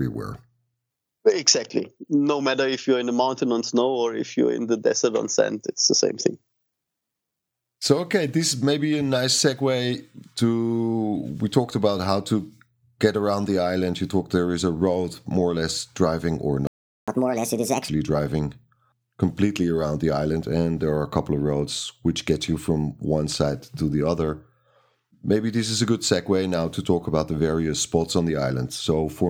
everywhere. Exactly. No matter if you're in a mountain on snow or if you're in the desert on sand, it's the same thing. So okay, this may be a nice segue to we talked about how to get around the island. You talked there is a road more or less driving or not more or less it is actually driving completely around the island and there are a couple of roads which get you from one side to the other. Maybe this is a good segue now to talk about the various spots on the island. So for